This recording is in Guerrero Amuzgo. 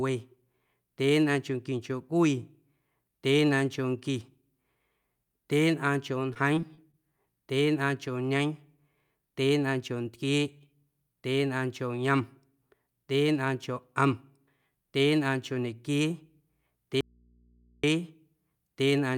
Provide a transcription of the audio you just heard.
we, ndyeenꞌaaⁿnchonquincho cwii, ndyeenꞌaaⁿnchonqui, ndyeenꞌaaⁿncho ñjeeⁿ, ndyeenꞌaaⁿncho ñeeⁿ, ndyeenꞌaaⁿncho ntquieeꞌ, ndyeenꞌaaⁿncho yom, ndyeenꞌaaⁿncho ꞌom, ndyeenꞌaaⁿncho ñequiee, ndyee, ndyeenꞌaaⁿncho